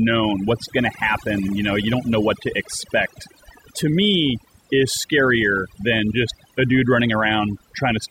unknown, what's going to happen, you know, you don't know what to expect. To me, is scarier than just a dude running around trying to